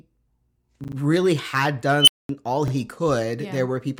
really had done all he could. Yeah. There were people